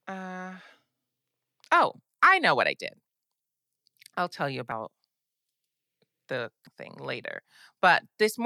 uh, oh, I know what I did. I'll tell you about the thing later. But this